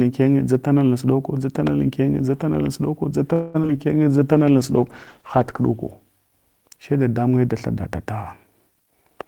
ankene dʒatanal ansuɗoko dʒtanala ankene dʒatanal ansuɗoko dʒtanala ankene dʒatanal ansuɗoko haɗtukuɗuku. She dadamunye da thadata